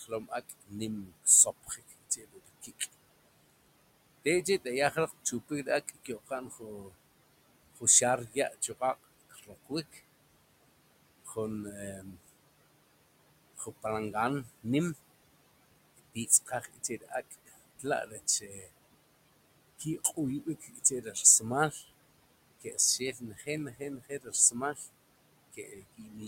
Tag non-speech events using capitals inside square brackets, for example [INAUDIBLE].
rjom ak'nim ksopjik k'chi' ruk'ri kik' tekçhi'ataq ya jroq tchupik ri ak'kyo'qan ju ju xaar ya'chuqáaq' kxoqwik, pjun e [HESITATION] palangaan nim ktitz'qaj k chi'ri ak'tla'rech e [HESITATION] ki'q'uyb'ik kçhi'ri rsmaal ke'sxeel njeel njeel njeel ri rsmaal ke